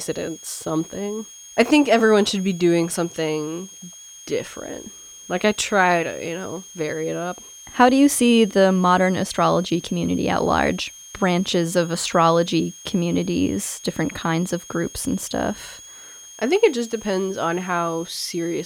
it in something. I think everyone should be doing something different. Like I try to, you know, vary it up. How do you see the modern astrology community at large? Branches of astrology communities, different kinds of groups and stuff. I think it just depends on how seriously